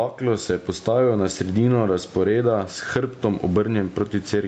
baklo se je postavil na sredino razporeda, s hrbtom obrnjen proti cerkvi.